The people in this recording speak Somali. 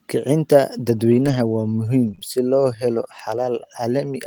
Kicinta dadweynaha waa muhiim si loo helo xalal caalami